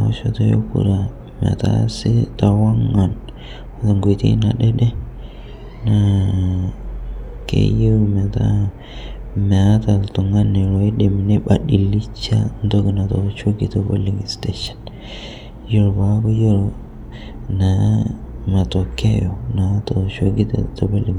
loshoo teekura metaasi tewang'an tonkoitei nadede naa keyeu metaa meataa ltung'ani loidim neibadilisha ntoki natooshoki te polling station iyolo poopuo ayelou naa matokeo natooshoki te polling